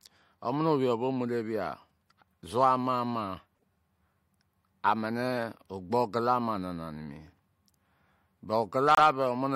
Womini o ni mu de, bia, zua ama ma, amini ogbo-ogula ama nana nimi. Be ogula tẹ womini